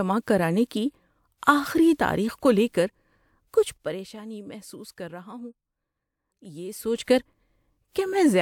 جمع کرانے کی آخری تاریخ کو لے کر کچھ پریشانی محسوس کر رہا ہوں، یہ سوچ کر کہ میں